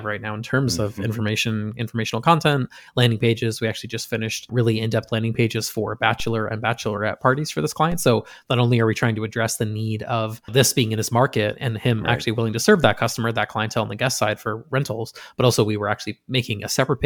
right now in terms mm-hmm. of information informational content landing pages we actually just finished really in-depth landing pages for bachelor and bachelorette parties for this client so not only are we trying to address the need of this being in his market and him right. actually willing to serve that customer that clientele on the guest side for rentals but also we were actually making a separate